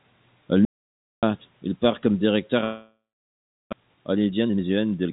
L’année suivante, il part comme directeur-adjoint à l’Indian Museum de